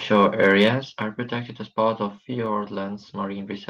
offshore areas are protected as part of Fiordland's marine